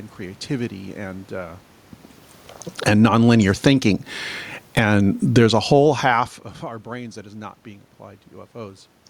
and creativity and uh, and nonlinear thinking. And there's a whole half of our brains that is not being applied to UFOs.